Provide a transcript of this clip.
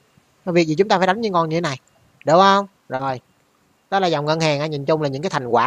việc gì chúng ta phải đánh những con như thế này đúng không rồi đó là dòng ngân hàng nhìn chung là những cái thành quả